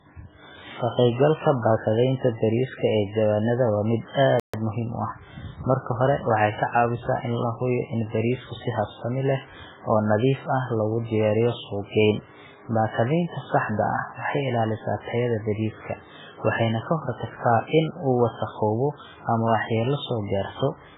Ka qaybgalka baakadaynta bariiska ee jawaanada waa mid aad muhiim u ah. Marka hore, waxay ka caawisaa in la hubiyo in bariisku si habsami leh oo nadiif ah loogu diyaariyo suuq-geyn. Baakadaynta saxda ah waxay ilaalisaa tayada bariiska, waxayna ka hortagtaa in uu wasakhoobo ama waxyeelo soo gaarto